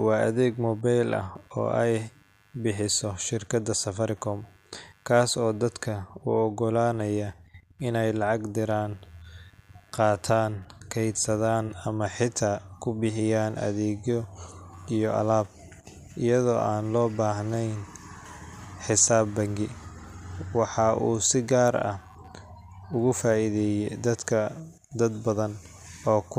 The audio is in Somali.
waa adeeg mobile ah oo ay bixiso shirkadda Safaricom, kaas oo dadka u oggolaanaya inay lacag diraan, qaataan, kaydsadaan, ama xitaa ku bixiyaan adeegyo iyo alaab, iyadoo aan loo baahnayn xisaab bangi. Waxa uu si gaar ah uga faa’iideystay dadka ,dad badan oo ku